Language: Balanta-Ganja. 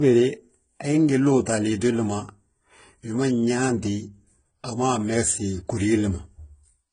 agí ngi luut a liiti wili ma wi nyaanti, a wi ma ammegesi ghódi gilli ma.